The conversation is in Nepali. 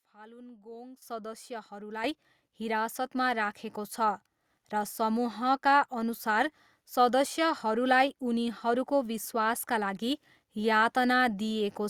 फालुन गोङ्ग सदस्यहरूलाई हिरासतमा राखेको छ र समूहका अनुसार सदस्यहरूलाई उनीहरूको विश्वासका लागि यातना दिइएको